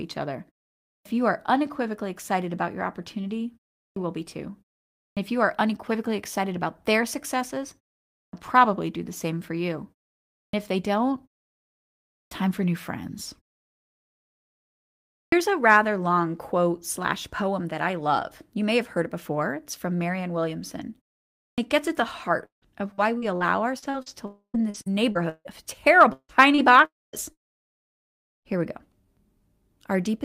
each other. If you are unequivocally excited about your opportunity, they will be too. And if you are unequivocally excited about their successes, they'll probably do the same for you. if they don't, it's time for new friends. Here's a rather long quote slash poem that I love. You may have heard it before. It's from Marianne Williamson. it gets at the heart of why we allow ourselves to in this neighborhood of terrible tiny boxes. Here we go. Our deepest